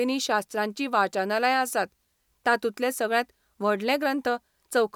शास्त्रांचीं वाचनालयां आसात, तातूंतलें सगळ्यांत व्हडलें ग्रंथ